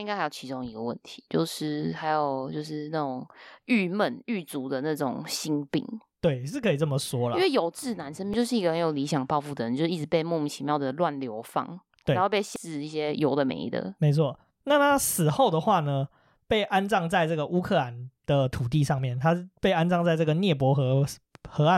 应该还有其中一个问题，就是还有就是那种郁闷狱卒的那种心病。对，是可以这么说了。因为有志男，生明就是一个很有理想抱负的人，就一直被莫名其妙的乱流放，然后被限制一些有的没的。没错。那他死后的话呢，被安葬在这个乌克兰的土地上面，他被安葬在这个涅伯河河岸